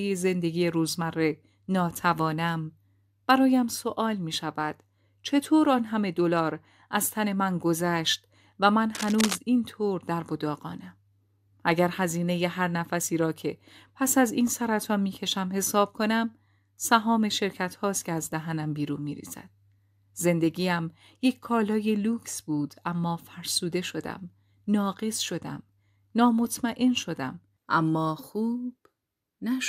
زندگی روزمره ناتوانم برایم سوال می شود چطور آن همه دلار از تن من گذشت و من هنوز اینطور در بداغانم اگر هزینه ی هر نفسی را که پس از این سرطان کشم حساب کنم سهام شرکت هاست که از دهنم بیرون می ریزد. زندگیم یک کالای لوکس بود اما فرسوده شدم، ناقص شدم، نامطمئن شدم، اما خوب نشدم.